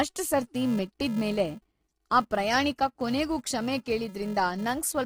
ಅಷ್ಟ್ ಸರ್ತಿ ಮೆಟ್ಟಿದ್ಮೇಲೆ ಆ ಪ್ರಯಾಣಿಕ ಕೊನೆಗೂ ಕ್ಷಮೆ ಕೇಳಿದ್ರಿಂದ ನಂಗ್‌ ಸ್ವಲ್ಪ